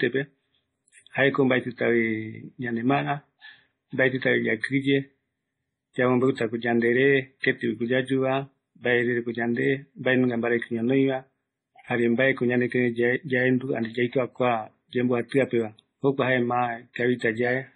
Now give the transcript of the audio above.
mbaetɨta yakɨye, yaeta jupirupi, yambombeu yandere, kiako yandeva, jare mbaeko